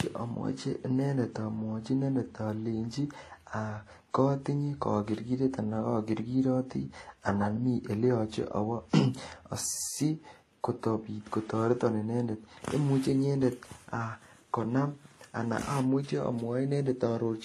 amwochi inendet alenji aa kotinye kogirgiret ana kogirgiroti anan mi eleyoche awo asikotoretan inendet. Imuche inyendet aa konam ana amuche aarorchi